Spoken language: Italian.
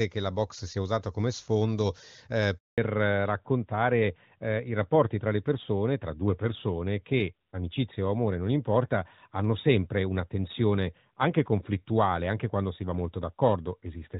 che la box sia usata come sfondo eh, per raccontare eh, i rapporti tra le persone, tra due persone che amicizia o amore, non importa, hanno sempre una tensione anche conflittuale, anche quando si va molto d'accordo, esiste